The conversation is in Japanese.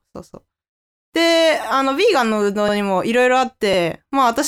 そうそう。で、あの、ヴィーガンのうどんにもいろいろあって、まあ私